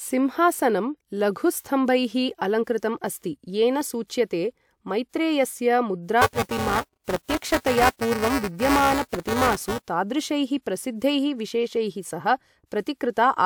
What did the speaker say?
सिंहासनं लघुस्तम्भैः अलङ्कृतम् अस्ति, येन सूच्यते, मैत्रेयस्य मुद्राप्रतिमा प्रत्यक्षतया पूर्वं विद्यमानप्रतिमासु तादृशैः प्रसिद्धैः विशेषैः सह प्रतिकृता